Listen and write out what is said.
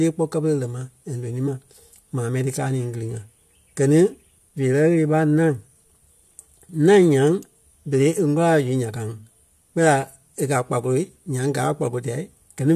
kélee kpɔ́ kɛ pere lɛ́ ma and lonii ma maa mɛni ti kaa ni ŋili-ŋa. Gɛ ni veerɛ ɣele ɓa ńâŋ. Ńâŋ nyaŋ berei e ŋ́gula la zu ya ka ŋí kpɛɛ la e kɛ̀ a kpakolo nyaŋ gaa a kpakolo tela. Gɛ ni